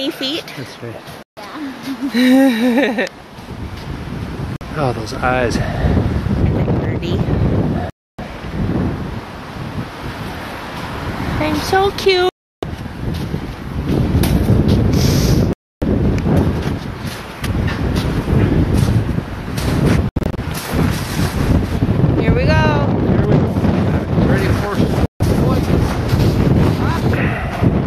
feet. That's right. Yeah. oh, those eyes. I'm so cute.